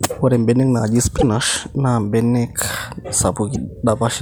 ore imbenek naaji sipinash naa mbenek sapuki dapashi